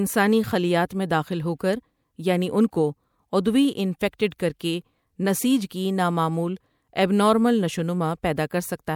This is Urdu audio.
انسانی خلیات میں داخل ہوکر یعنی انکو عدوی انفیکٹڈ کرکے نسیج کی نامعمول ابنارمل نشو و نما پیدا کر سکتا